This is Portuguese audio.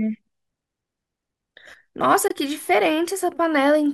Nossa, que diferente essa panela,